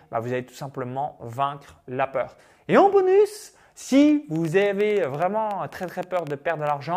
bah, vous allez tout simplement vaincre la peur. Et en bonus, si vous avez vraiment très très peur de perdre de l'argent,